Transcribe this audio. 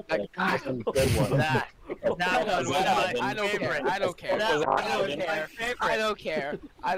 I, That, that one I, favorite. I don't care. That, that one, favorite. I don't care. I